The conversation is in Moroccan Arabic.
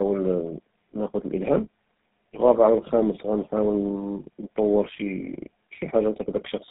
ناخذ منها الالهام ، النهار الخامس عنحاول نطور شي حاجات